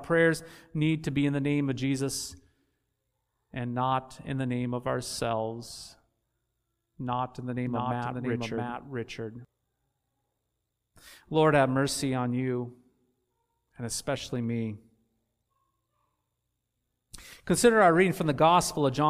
prayers need to be in the name of Jesus and not in the name of ourselves, not in the name of Matt Richard. Lord, have mercy on you and especially me. Consider our reading from the Gospel of John